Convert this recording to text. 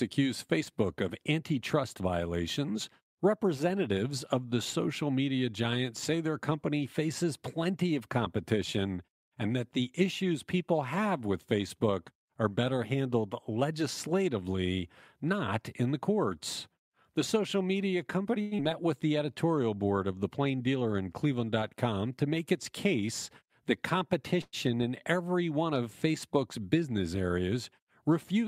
accuse Facebook of antitrust violations, representatives of the social media giant say their company faces plenty of competition and that the issues people have with Facebook are better handled legislatively, not in the courts. The social media company met with the editorial board of the Plain Dealer and Cleveland.com to make its case that competition in every one of Facebook's business areas refute